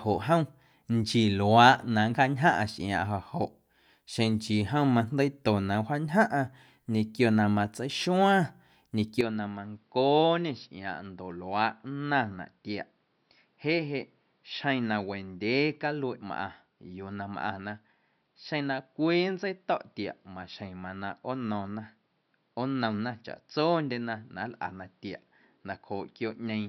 jom nchii luaaꞌ na nncjaantyjaⁿꞌaⁿ xꞌiaaⁿꞌaⁿ joꞌ xeⁿ nchii jom majndeiito na wjaantyjaⁿꞌaⁿ ñequio na matseixuaⁿ, ñequio na mancooñe xꞌiaaⁿꞌaⁿ ndoꞌ luaaꞌ nnaⁿnaꞌ tiaꞌ jeꞌ jeꞌ xjeⁿ na wendyee calueꞌ mꞌaⁿ yuu na mꞌaⁿna xeⁿ na cwii nntseito̱ꞌ tiaꞌ maxjeⁿ mana ꞌoonomna chaꞌtsondyena na nlꞌana tiaꞌ nacjooꞌ quiooꞌñeeⁿ.